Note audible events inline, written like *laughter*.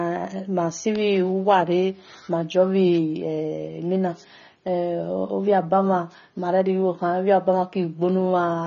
sibhi uwa re major bhi mina *hesitation* ohia ba-mhan ki gbonu wa